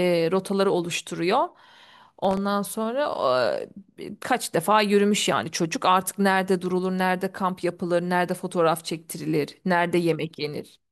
e, rotaları oluşturuyor. Ondan sonra e, kaç defa yürümüş yani çocuk. Artık nerede durulur, nerede kamp yapılır, nerede fotoğraf çektirilir, nerede yemek yenir.